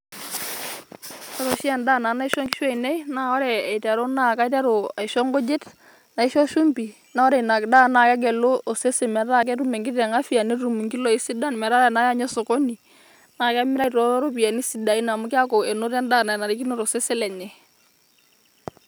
ore oshi edaa naisho nanu nkishu aainei, naa kaiteru aisho nkujit, naisho shumpi, naa ore ina daa kegelu osesen, metaa keeta enkiteng' afya .netum inkiloi sidan. metaa tenaya ninye sokoni, naa kemirayu too ropiyiani sidain amu enoto edaa nanarikino tosesen lenye.